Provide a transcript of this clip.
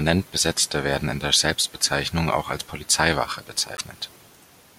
besetzte werden in der Selbstbezeichnung auch als "Polizeiwache" bezeichnet.